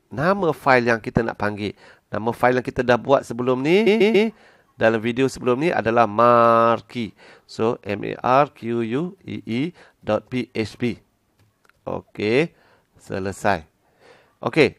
nama fail yang kita nak panggil. Nama fail yang kita dah buat sebelum ni dalam video sebelum ni adalah marki. So M A R Q U E E dot .php. Okey, selesai. Okey,